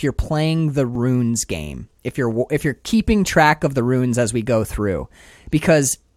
you're playing the runes game. If you're if you're keeping track of the runes as we go through because